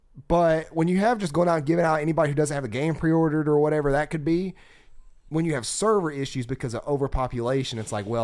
but when you have just going out and giving out anybody who doesn't have a game pre-ordered or whatever that could be, when you have server issues because of overpopulation, it's like, well,